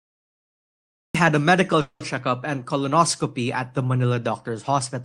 2022 had a medical checkup and colonoscopy at the Manila Doctors Hospital.